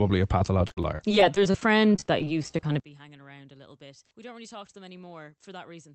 a pathological liar? Yeah, there's a friend that used to kind of be hanging around a little bit. We don't really talk to them anymore for that reason. They just